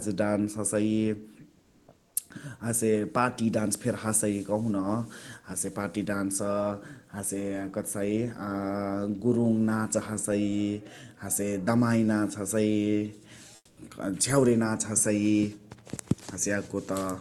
डान्स हसइ । हसे party dance फेरी हसइ कहुन । हसे पार्टी डान्स । हसे कथकहसाइ अ गुरुङ नाच हसइ । हसे दमाइ नाच हसइ । झ्याउरे नाच हसइ । हसे याको त